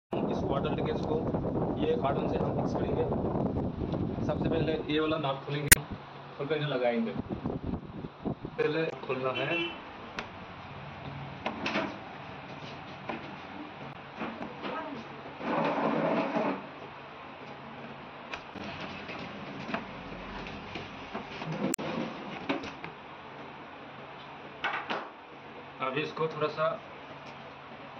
इस वाटर लेके इसको ये कार्टन से हम फिक्स करेंगे सबसे पहले ये वाला नाप खोलेंगे हम खोल कर लगाएंगे पहले खोलना है अभी इसको थोड़ा सा